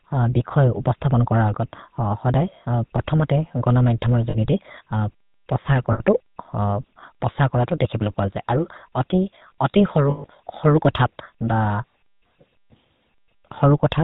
बिखोइ उपस्थपन् कोरगत् होदय्, पथमते गन मैथमर् जोगेति पसर् कोरतु देखेबिल कोजए। अरु अति हरु कोथर्